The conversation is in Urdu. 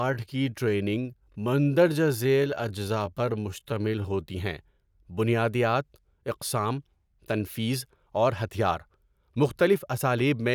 آرٹ کی ٹریننگ مندرجہ ذیل اجزاء پر مشتمل ہوتی ہیں بنیادیات، اقسام، تنفیذ اور ہتھیار، مختلف اسالیب میں